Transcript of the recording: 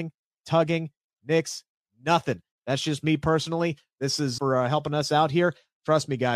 tugging, nicks, nothing. That's just me personally. This has for uh, helping us out here. Trust me, guys,